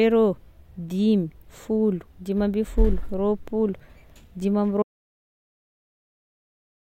Zero, dimy, folo, dimy ambifolo, roapolo, dimy ambiroapolo,